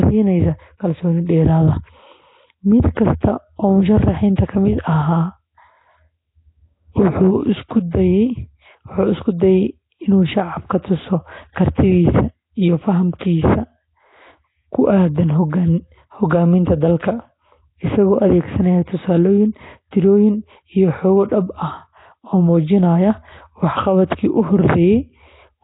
siineysa kalsooni dheeraad ah. Mid kasta oo musharrixiinta ka mid ah wuxuu isku dayay inuu shacabka tuso kartidiisa iyo fahamkiisa ku aaddan hoggaaminta dalka, isagoo adeegsanaya tusaalooyin, tirooyin iyo xogo dhab ah oo muujinaya waxqabadkii uu hore